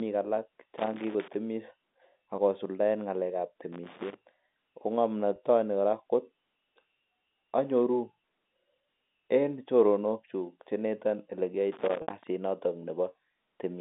alak chan kigotemis ak kosuldaen ng'alekab temisiet. Ko ng'omnatoni kora anyoru en choronokyuk che ineton ole kiyoito kasinoto bo